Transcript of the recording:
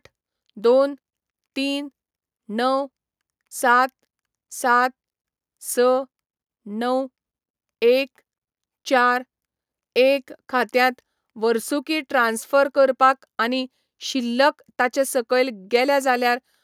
दोन, तीन, णव, सात, सात, स, णव, एक, चार, एक खात्यांत वर्सुकी ट्रान्स्फर करपाक आनी शिल्लक ताचे सकयल गेल्या जाल्यार